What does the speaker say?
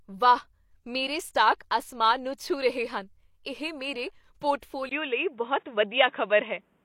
ਵਾਹ, ਮੇਰੇ ਸਟਾਕ ਅਸਮਾਨ ਨੂੰ ਛੂਹ ਰਹੇ ਹਨ! ਇਹ ਮੇਰੇ ਪੋਰਟਫੋਲੀਓ ਲਈ ਬਹੁਤ ਵਧੀਆ ਖ਼ਬਰ ਹੈ।